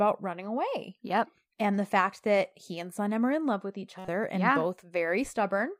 about running away yep and the fact that he and Sun M are in love with each other and yeah. both very stubborn.